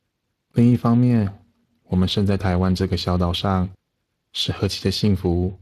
另一方面，我们生在台湾这个小岛上，是何其的幸福